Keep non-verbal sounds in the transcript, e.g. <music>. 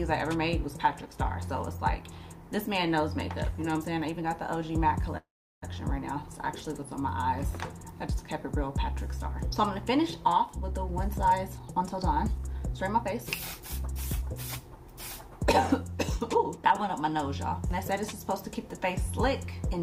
I ever made was Patrick Starrr. So it's like this man knows makeup. You know what I'm saying? I even got the OG MAC collection right now. It's actually what's on my eyes. I just kept it real Patrick Starrr. So I'm gonna finish off with the one size until dawn. Straight my face. <coughs> Ooh that went up my nose, y'all. And I said it's supposed to keep the face slick and